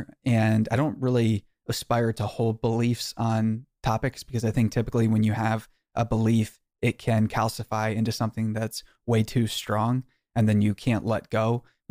And I don't really aspire to hold beliefs on topics because I think typically when you have a belief, it can calcify into something that's way too strong. And then you can't let go